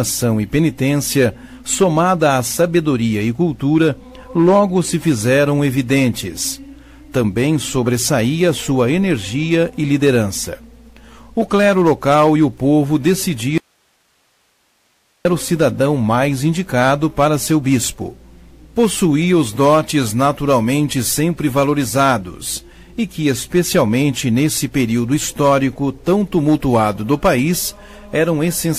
oração e penitência, somada à sabedoria e cultura, logo se fizeram evidentes. Também sobressaía sua energia e liderança. O clero local e o povo decidiram era o cidadão mais indicado para seu bispo. Possuía os dotes naturalmente sempre valorizados e que, especialmente nesse período histórico tão tumultuado do país, eram